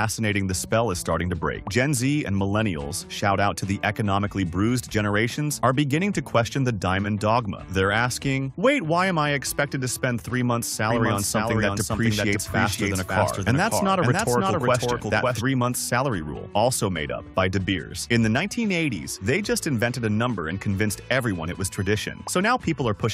fascinating the spell is starting to break. Gen Z and millennials, shout out to the economically bruised generations, are beginning to question the diamond dogma. They're asking, wait, why am I expected to spend three months' salary salary on something that depreciates faster than a car? And that's not a rhetorical question. That three-month salary rule, also made up by De Beers. In the 1980s, they just invented a number and convinced everyone it was tradition. So now people are pushing